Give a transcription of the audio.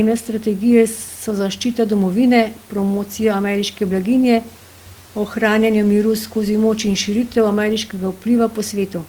teme strategije so zaščita domovine, promocija ameriške blaginje, ohranjanje miru skozi moč in širitev ameriškega vpliva po svetu.